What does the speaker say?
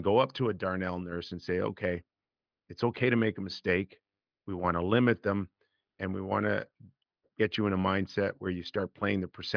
go up to a Darnell Nurse and say, okay, it's okay to make a mistake. We want to limit them, and we want to get you in a mindset where you start playing the